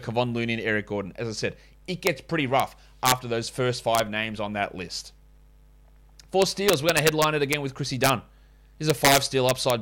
Kevon Looney and Eric Gordon. As I said, it gets pretty rough after those first five names on that list. Four steals. We're going to headline it again with Chrissy Dunn. He's a five steal upside